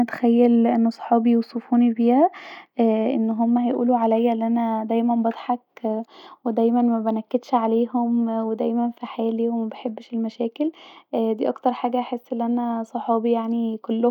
اتخيل أن صحابي ممكن يصفوني بيها ااا أن هما هيقولو عليا دايما بضحك ودايما مابنكدش عليهم ودايما في حالي ومبحبش المشاكل اااا دي اكتر حاجه هحس أن انا صحابي يعني